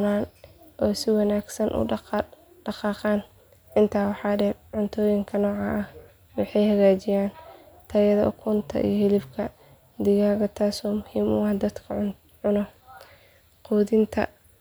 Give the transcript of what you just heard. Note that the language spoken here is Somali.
oo si wanaagsan u dhaqdhaqaaqaan. Intaa waxaa dheer, cuntooyinka noocan ah waxay hagaajiyaan tayada ukunta iyo hilibka digaaga taasoo muhiim u ah dadka cuno. Quudinta